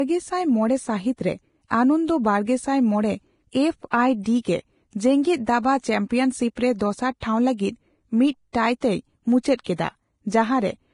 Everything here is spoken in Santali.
ᱵᱟᱨᱜᱮᱥᱟᱭ ᱢᱚᱲᱮ ᱥᱟᱦᱤᱛ ᱨᱮ, ᱟᱱᱚᱱᱫᱚ ᱵᱟᱨᱜᱮᱥᱟᱭ ᱢᱚᱲᱮ ᱮᱯᱷᱹᱟᱭᱹᱰᱤ ᱜᱮ ᱡᱮᱸᱜᱮᱛ ᱫᱟᱵᱟ ᱪᱮᱢᱯᱤᱭᱚᱱᱥᱤᱯ ᱨᱮ ᱫᱚᱥᱟᱨ ᱴᱷᱟᱣ ᱞᱟᱹᱜᱤᱫ ᱢᱤᱫ ᱴᱟᱭᱼᱛᱮᱭ ᱢᱩᱪᱟᱹᱫ ᱠᱮᱫᱟ, ᱡᱟᱸᱦᱟᱨᱮ